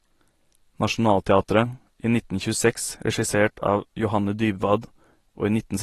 Nationaltheatret, i 1926 regissert av Johanne Dybwad og i